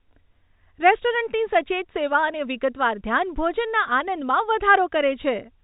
રેસ્ટોરન્ટની સચેત સેવા અને વિગતવાર ધ્યાન ભોજનના આનંદમાં વધારો કરે છે.